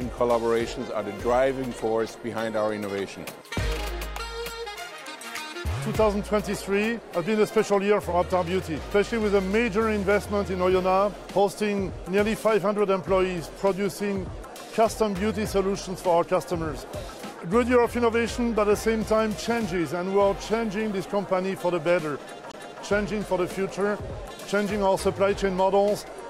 and collaborations are the driving force behind our innovation. 2023 has been a special year for Aptar Beauty, especially with a major investment in Oyonnax, hosting nearly 500 employees, producing custom beauty solutions for our customers good year of innovation, but at the same time changes, and we are changing this company for the better, changing for the future, changing our supply chain models,